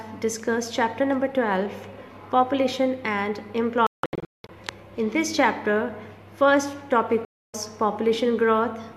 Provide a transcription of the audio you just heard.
discussed chapter number 12 Population and Employment. In this chapter, first topic was population growth.